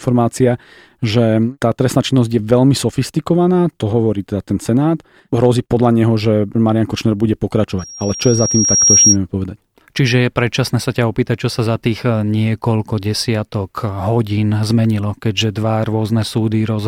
informácia, že tá trestná činnosť je veľmi sofistikovaná, to hovorí teda ten Senát. Hrozí podľa neho, že Marian Kočner bude pokračovať. Ale čo je za tým, tak to ešte nevieme povedať. Čiže je predčasné sa ťa opýtať, čo sa za tých eh, niekoľko desiatok hodín zmenilo, keďže dva rôzne súdy